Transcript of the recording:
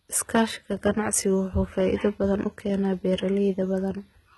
Iskaashiga ganacsigu wuxuu faa'iido u keenaa beeralay badan.